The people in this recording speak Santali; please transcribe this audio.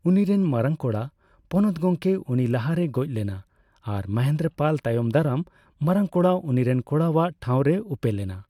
ᱩᱱᱤᱨᱮᱱ ᱢᱟᱨᱟᱝ ᱠᱚᱲᱟ ᱯᱚᱱᱚᱛ ᱜᱚᱢᱠᱮ ᱩᱱᱤ ᱞᱟᱦᱟᱨᱮᱭ ᱜᱚᱡᱽ ᱞᱮᱱᱟ ᱟᱨ ᱢᱚᱦᱮᱱᱫᱽᱨᱚᱯᱟᱞ ᱛᱟᱭᱚᱢᱫᱟᱨᱟᱢ ᱢᱟᱨᱟᱝ ᱠᱚᱲᱟ ᱩᱱᱤᱨᱮᱱ ᱠᱚᱲᱟᱣᱟᱜ ᱴᱦᱟᱣ ᱨᱮᱭ ᱩᱯᱮᱞᱮᱱᱟ ᱾